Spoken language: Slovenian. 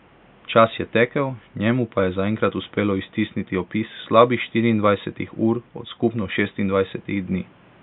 Čas je tekel, njemu pa je zaenkrat uspelo iztisniti opis slabih štiriindvajsetih ur od skupno šestindvajsetih dni.